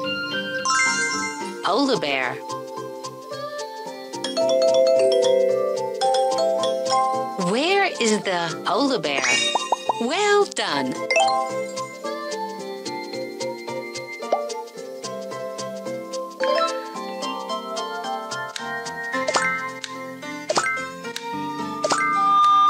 Polar bear. Where is the polar bear? Well done!